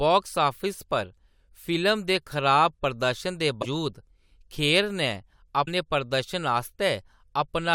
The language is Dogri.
बॉक्स ऑफिस पर फिल्म दे खराब प्रदर्शन दे बावजूद, खेर नै अपने प्रदर्शन आस्तै अपना